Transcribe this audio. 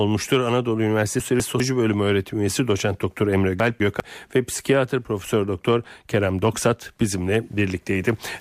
olmuştur. Anadolu Üniversitesi Sosyoloji Bölümü öğretim üyesi doçent doktor Emre Gökalp ve psikiyatr profesör doktor Kerem Doksat bizimle birlikteydi.